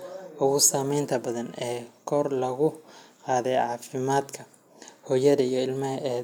ugu saameynta badan ee kor loogu qaaday caafimaadka hooyada iyo ilmaha ee